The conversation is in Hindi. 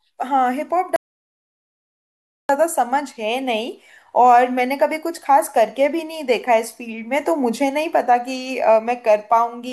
हाँ हिप हॉप ज़्यादा समझ है नहीं और मैंने कभी कुछ खास करके भी नहीं देखा इस फील्ड में तो मुझे नहीं पता कि अ, मैं कर पाऊंगी